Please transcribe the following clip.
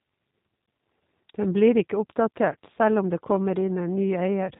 Den blir ikke oppdatert, selv om det kommer inn en ny eier,